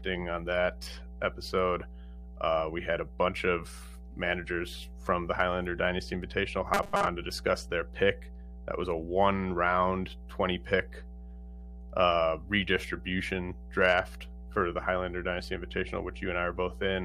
lifting on that episode. Uh, we had a bunch of managers from the Highlander Dynasty Invitational hop on to discuss their pick. That was a one round, 20 pick uh, redistribution draft for the Highlander Dynasty Invitational, which you and I are both in.